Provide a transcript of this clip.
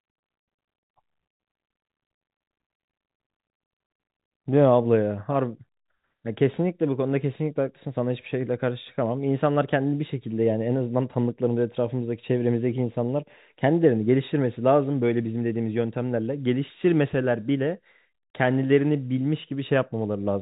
Değil mi abla ya? Harbi. Ya kesinlikle bu konuda kesinlikle haklısın. Sana hiçbir şekilde karşı çıkamam. İnsanlar kendini bir şekilde yani en azından tanıdıklarımız, etrafımızdaki, çevremizdeki insanlar kendilerini geliştirmesi lazım. Böyle bizim dediğimiz yöntemlerle. Geliştirmeseler bile kendilerini bilmiş gibi şey yapmamaları lazım